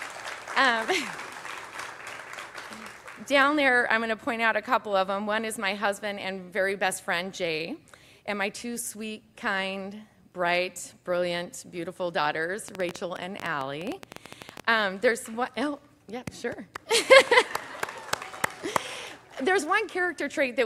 Um, down there, I'm going to point out a couple of them. One is my husband and very best friend, Jay, and my two sweet, kind, bright, brilliant, beautiful daughters, Rachel and Allie. Um, there's one, oh, yeah, sure. there's one character trait that